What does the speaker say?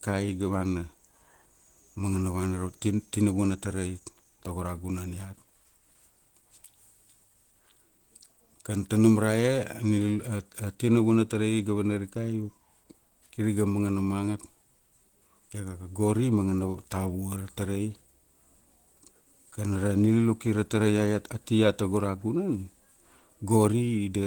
Iga vana. Mangana vana ra tina vunatarai tago ra gunan iat. Kan tana ra e, ni ra, a ti na vunatarai iga vana rikai, kir iga mangana manga. Ia ka gori i managana tavua ra tarai. Kana ra niluluki ra tarai ai iat, ati iat tago ra gunan, gori i